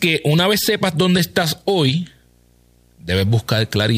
que, una vez sepas dónde estás hoy, debes buscar claridad